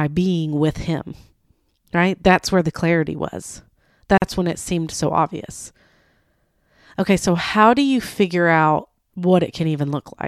being with Him right? That's where the clarity was. That's when it seemed so obvious. Okay, so how do you figure out what it can even look